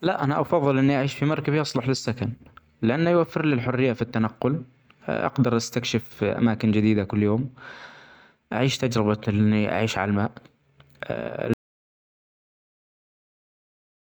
لا أنا أفظل إني أعيش في مركب يصلح للسكن لأنه يوفرلي الحرية في التنقل أقدر أستكشف أماكن جديدة كل يوم ، أعيش تجربة إني أعيش علي الماء